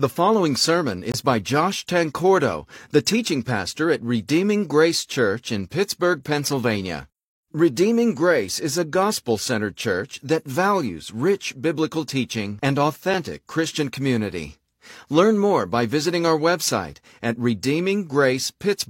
The following sermon is by Josh Tancordo, the teaching pastor at Redeeming Grace Church in Pittsburgh, Pennsylvania. Redeeming Grace is a gospel centered church that values rich biblical teaching and authentic Christian community. Learn more by visiting our website at redeeminggracepittsburgh.com.